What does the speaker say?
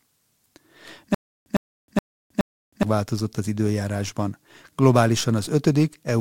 Nem megváltozott az időjárásban. Globálisan az ötödik,